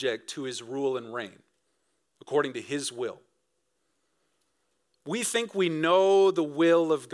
to his rule and reign, according to his will. We think we know the will of